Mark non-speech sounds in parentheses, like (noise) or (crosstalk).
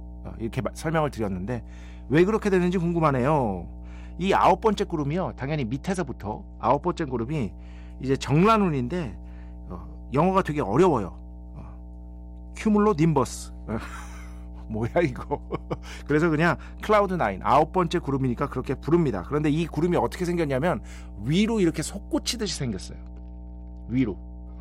어, 이렇게 설명을 드렸는데 왜 그렇게 되는지 궁금하네요. 이 아홉 번째 그룹이요. 당연히 밑에서부터 아홉 번째 그룹이 이제 정란운인데 어, 영어가 되게 어려워요. 어, 큐물로 님버스. (laughs) 뭐야 이거. (laughs) 그래서 그냥 클라우드 나인 아홉 번째 구름이니까 그렇게 부릅니다. 그런데 이 구름이 어떻게 생겼냐면 위로 이렇게 솟구치듯이 생겼어요. 위로.